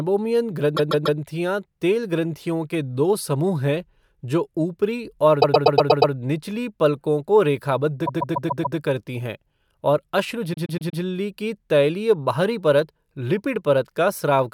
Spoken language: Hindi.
मेबोमियन ग्रंथियां तेल ग्रंथियों के दो समूह हैं जो ऊपरी और निचली पलकों को रेखाबद्ध करती हैं और अश्रु झिल्ली की तैलीय बाहरी परत लिपिड परत का स्राव